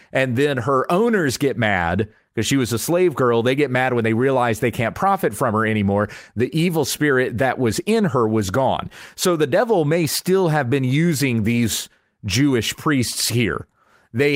And then her owners get mad because she was a slave girl. They get mad when they realize they can't profit from her anymore. The evil spirit that was in her was gone. So the devil may still have been using these Jewish priests here. They